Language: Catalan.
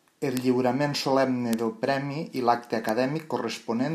El lliurament solemne del Premi i l'acte acadèmic corresponent